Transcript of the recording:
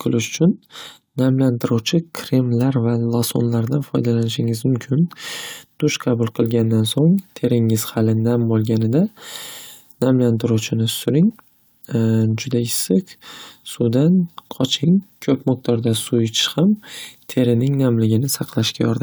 qilish uchun namlantiruvchi kremlar va losonlardan foydalanishingiz mumkin. Dush qabul qilgandan so'ng teringiz hali nam bo'lganida namlantiruvchini suring juda issiq suvdan qoching ko'p miqdorda suv ichish ham terining namligini saqlashga